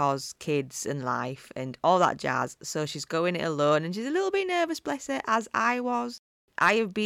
because kids and life and all that jazz. So she's going it alone and she's a little bit nervous, bless her, as I was. I have been